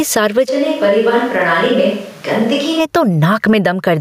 सार्वजनिक परिवहन प्रणाली में गंदगी ने तो नाक में दम कर